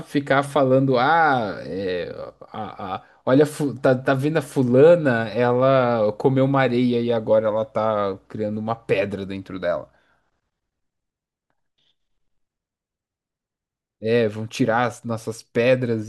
ficar falando, ah, é, a, a- olha, fu- tá, tá vendo a fulana, ela comeu uma areia e agora ela tá criando uma pedra dentro dela. É, vão tirar as nossas pedras